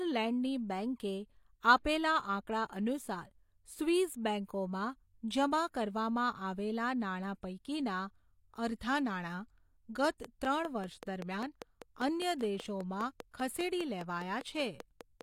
સ્વિઝરલેન્ડની બેંકે આપેલા આંકડા અનુસાર, સ્વિસ બેંકોમાં, જમા કરવામાં આવેલા નાણા પૈકીના, અર્ધા નાણા, ગત ત્રણ વર્ષ દરમ્યાન, અન્ય દેશોમાં ખસેડી લેવાયા છે.